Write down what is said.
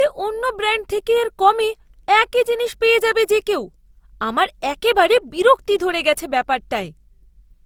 অন্য ব্র্যাণ্ড থেকে এর কমে একই জিনিস পেয়ে যাবে যে কেউ, আমার একেবারে বিরক্তি ধরে গেছে ব্যাপারটায়!